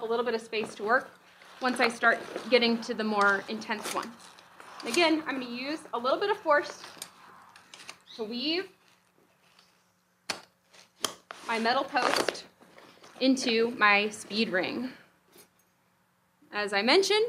a little bit of space to work once I start getting to the more intense one. Again, I'm gonna use a little bit of force to weave my metal post into my speed ring as I mentioned,